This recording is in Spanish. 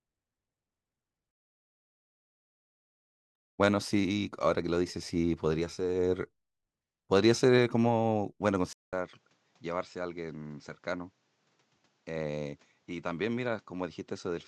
Bueno, sí, ahora que lo dices, sí, podría ser. Podría ser eh, como, bueno, considerar llevarse a alguien cercano. Eh, y también, mira, como dijiste eso del